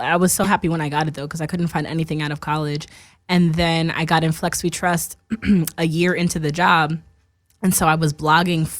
I was so happy when I got it though because I couldn't find anything out of college, and then I got in Flex We Trust a year into the job, and so I was blogging